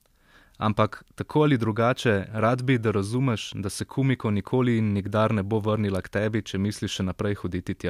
Ampak, tako ali drugače, rad bi, da razumeš, da se Kumiko nikoli in nikdar ne bo vrnila k tebi, če misliš še naprej hoditi